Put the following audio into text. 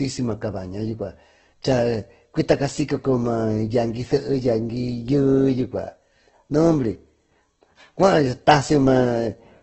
tisy maa cabaña yucua chaa cutaca maa yangui see sehe yangui yehe yucua nombre